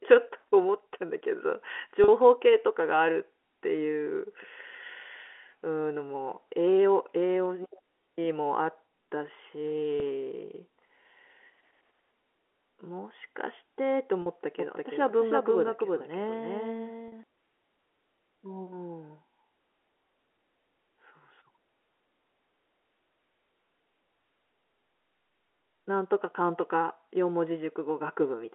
ちょっと思ったんだけど、情報系とかがあるっていううんのも、栄養、栄養士もあったし、もしかしてと思ったけど、私は文学部だけどね。うん、そうそう。なんとかかんとか四文字熟語学部みた